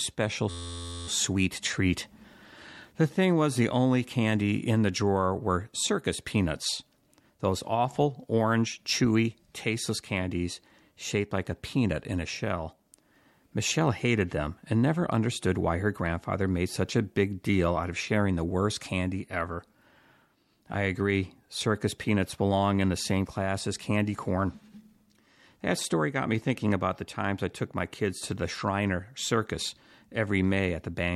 special sweet treat. The thing was, the only candy in the drawer were circus peanuts, those awful, orange, chewy, tasteless candies shaped like a peanut in a shell. Michelle hated them and never understood why her grandfather made such a big deal out of sharing the worst candy ever. I agree, circus peanuts belong in the same class as candy corn. That story got me thinking about the times I took my kids to the Shriner Circus every May at the